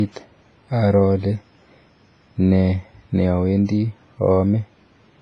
aroor ale ale nee awendii aame